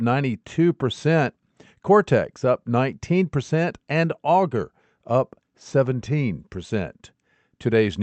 92%, Cortex up 19%, and Augur up 17%. Today's